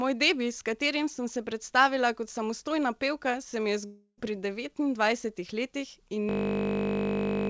Moj debi, s katerim sem se predstavila kot samostojna pevka, se mi je pri devetindvajsetih letih, in